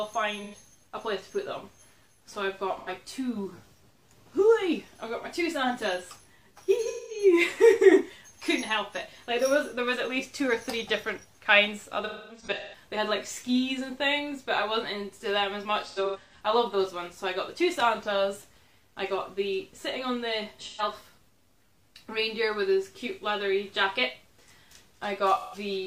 find a place to put them. So I've got my two. Hooey! I've got my two Santas. Hee hee! Couldn't help it. Like there was there was at least two or three different kinds, other ones, but they had like skis and things, but I wasn't into them as much, so I love those ones. So I got the two Santas, I got the sitting on the shelf reindeer with his cute leathery jacket. I got the,